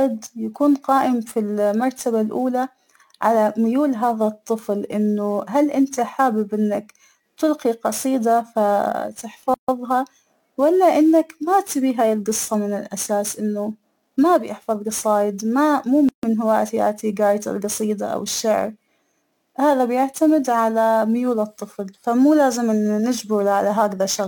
بيكون قائم فى المرتبة الأولى على ميول هذا الطفل ، إنه هل إنت حابب إنك تلقى قصيدة فاا- تحفظها ولا أنك ما تبى هاى القصة من الأساس، إنه ما بيحفظ قصايد ما مو من هواياتى قراية القصيدة أو الشعر ، هذا بيعتمد على ميول الطفل فمو لآ زم نجبره على هيك شغلة.